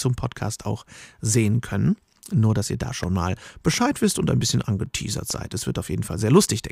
zum Podcast auch sehen können. Nur, dass ihr da schon mal Bescheid wisst und ein bisschen angeteasert seid. Es wird auf jeden Fall sehr lustig,